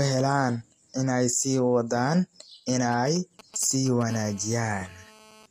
heellan inay sii wadaan inay sii wanaajiyaan.